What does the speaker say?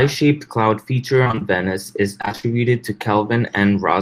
Y-shaped cloud feature on Venus is attributed to Kelvin and